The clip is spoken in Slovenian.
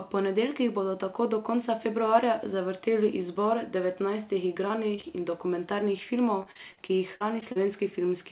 ponedeljkih bodo tako do konca februarja zavrteli izbor devetnajstih igranih in dokumentarnih filmov, ki jih hrani Slovenski filmski